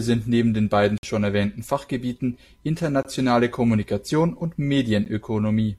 sind neben den beiden schon erwähnten Fachgebieten Internationale Kommunikation und Medienökonomie.